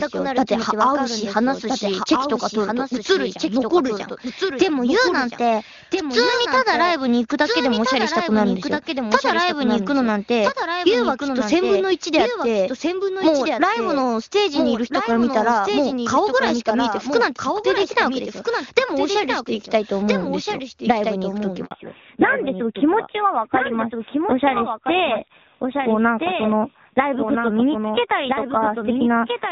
たくなる気持ちわかるんですよ。だっては、会うし、話すし、チェキとか取ると映るじゃん。残るじゃん。でも言うなんて、普通にただライブに行くだけでもおしゃれしたくなるんですよ。ただライブに行くのなんて、言うはきっと千分の一であって、もうライブのステージにいる人から見たらもう顔ぐらいしか見えて服なんて特定できないわけですよでもおしゃれしていきたいと思うんですよライブに行く時はなんですよ。気持ちはわかりますおしゃれしてこうなんかそのライブグッズを身につけたりとか素敵な